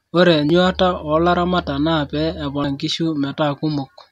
ore enyuata o laramatak naa pee eponaa inkishu metaa kumok